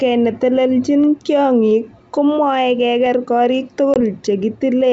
netelelchin tyong'ik komwoe keger korik tugul chegitilei.